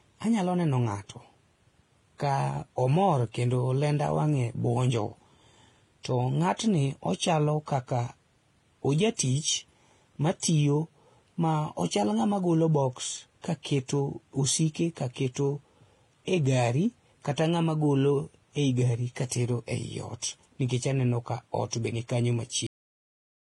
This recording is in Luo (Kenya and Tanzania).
Anyalo neno ng'ato ka omor kendo lenda wang'e buonjo, to ng'atni ochalo kaka ojatich matiyo ma ochal ng'ama golo boks kaketo osike kaketo e gari kata ng'ama golo ei gari katero eiot nikech aneno ka ot be nikanyo machiegni.